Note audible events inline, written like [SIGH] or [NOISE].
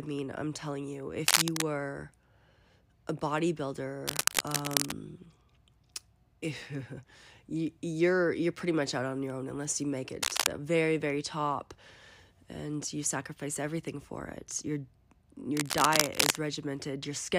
mean, I'm telling you, if you were a bodybuilder, um, [LAUGHS] you, you're you're pretty much out on your own unless you make it to the very very top and you sacrifice everything for it your your diet is regimented your